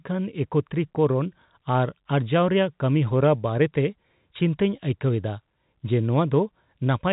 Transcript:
ᱠᱟᱱ ᱮᱠᱚᱛᱨᱤᱼᱠᱚᱨᱚᱱ ᱟᱨ ᱟᱨᱡᱟᱣ ᱨᱮᱭᱟᱜ ᱠᱟᱹᱢᱤᱦᱚᱨᱟ ᱵᱟᱨᱮᱛᱮ ᱪᱤᱱᱛᱟᱹᱧ ᱟᱹᱭᱠᱟᱹᱣ ᱮᱫᱟ ᱡᱮ ᱱᱚᱶᱟ ᱫᱚ ᱱᱟᱯᱟᱭᱛᱮ